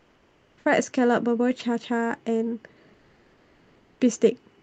Fried Scallop Bubur Cha Cha and Bistake